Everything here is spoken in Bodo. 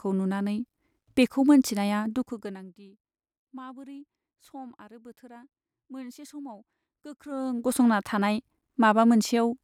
नुनानै, बेखौ मोनथिनाया दुखु गोनां दि माबोरै सम आरो बोथोरा मोनसे समाव गोख्रों गसंना थानाय माबा मोनसेयाव